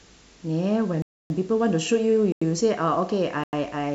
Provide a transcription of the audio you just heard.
neh when people want to shoot you you say orh okay I I